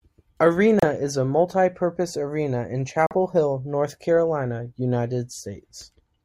Arena is a multi-purpose arena in Chapel Hill, North Carolina, United States.